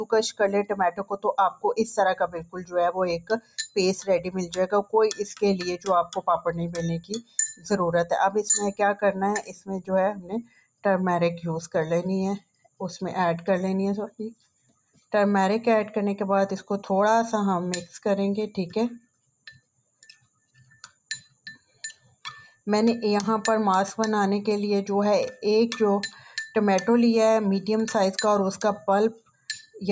कद्दूकश कर लें टमाटो को तो आपको इस तरह का बिल्कुल जो है वो एक पेस्ट रेडी मिल जाएगा कोई इसके लिए जो आपको पापड़ नहीं बेलने की ज़रूरत है अब इसमें क्या करना है इसमें जो है हमने टर्मेरिक यूज़ कर लेनी है उसमें ऐड कर लेनी है सॉरी टर्मेरिक ऐड करने के बाद इसको थोड़ा सा हम मिक्स करेंगे ठीक है मैंने यहाँ पर मास्क बनाने के लिए जो है एक जो टमाटो लिया है मीडियम साइज़ का और उसका पल्प